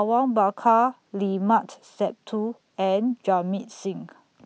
Awang Bakar Limat Sabtu and Jamit Singh